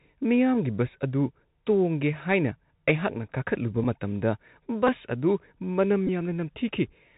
ꯃꯤꯌꯥꯝꯒꯤ ꯕꯁ ꯑꯗꯨ ꯇꯣꯡꯒꯦ ꯍꯥꯏꯅ ꯑꯩꯍꯥꯛꯅ ꯀꯥꯈꯠꯂꯨꯕ ꯃꯇꯝꯗ ꯕꯁ ꯑꯗꯨ ꯃꯅꯝ ꯌꯥꯝꯅ ꯅꯝꯊꯤꯈꯤ